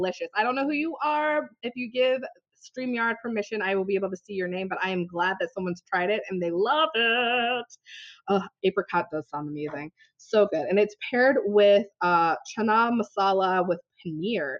delicious. I don't know who you are. If you give StreamYard permission, I will be able to see your name, but I am glad that someone's tried it and they love it. Oh, apricot does sound amazing. So good. And it's paired with uh, chana masala with paneer.